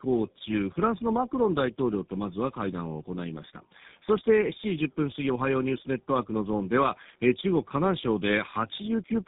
訪中フランスのマクロン大統領とまずは会談を行いましたそして7時10分過ぎおはようニュースネットワークのゾーンでは、えー、中国・河南省で89%